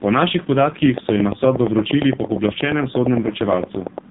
Po naših podatkih so jima sodbo vročili po pooblaščenem sodnem vročevalcu.